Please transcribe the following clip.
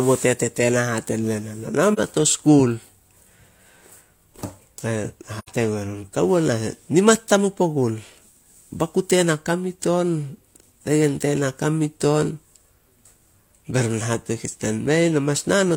tete tena hate diena, "No naoma to skul." Hate gue run, "Kawo, na nimat tamup ogun. Baku tena kamit on, tegen tena kamit on." Be run hate keis diena, "Mei, no mas nao not